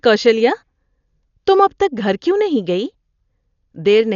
کوشلیہ، تم اب تک گھر کیوں نہیں گئی؟ دیر